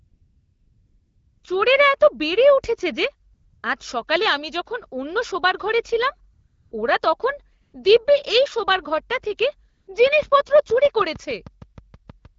চোরেরা এত বেড়ে উঠেছে যে আজ সকালে আমি যখন অন্য শোবার ঘরে ছিলাম ওরা তখন দিব্যি এই শোবার ঘরটা থেকে জিনিসপত্র চুরি করেছে!